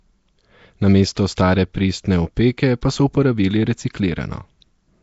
Namesto stare pristne opeke pa so uporabili reciklirano.